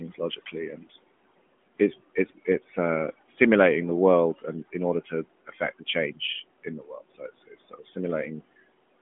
things logically and it's it's it's uh, simulating the world and in order to affect a change in the world so it's, it's sort of simulating